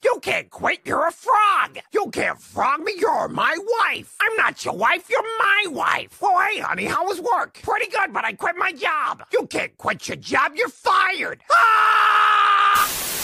You can't quit, you're a frog! You there, Froggy? You're my wife. I'm not your wife, you're my wife. Oh, hey, honey, how was work? Pretty good, but I quit my job. You can't quit your job, you're fired. Ah!